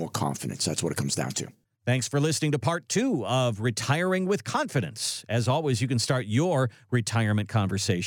confidence. That's what it comes down to. Thanks for listening to part two of Retiring with Confidence. As always, you can start your retirement conversation